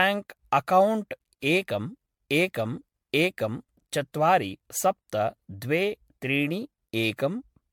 bank account एकम् एकम् एकम् चत्वारि सप्त द्वे त्रीणि एकम्